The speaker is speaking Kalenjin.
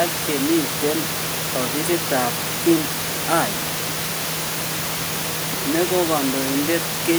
che miten ofisit ap Guen Hye negondoibdet